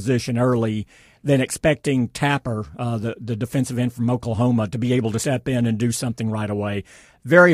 position early than expecting Tapper, uh, the, the defensive end from Oklahoma, to be able to step in and do something right away. Very